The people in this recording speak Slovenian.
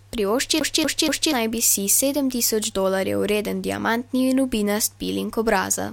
Privoščila naj bi si sedem tisoč dolarjev vreden diamantni in rubinast piling obraza.